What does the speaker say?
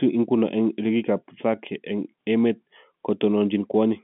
ingunon eng' ryegikap Zake eng' emet kotononchin kwonyik.